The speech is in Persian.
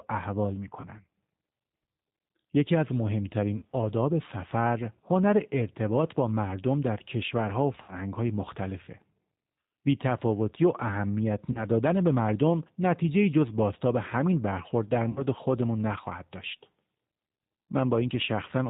احوال میکنن یکی از مهمترین آداب سفر هنر ارتباط با مردم در کشورها و فرهنگهای مختلفه بیتفاوتی و اهمیت ندادن به مردم نتیجه جز به همین برخورد در مورد خودمون نخواهد داشت. من با اینکه شخصا